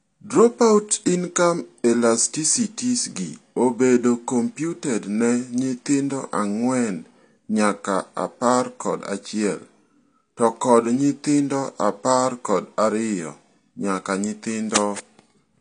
Dropout-income elasticities gi obedo computed ne nyithindo ang'wen nyaka apar kod achiel to kod nyithindo apar kod ariyo nyaka nyithindo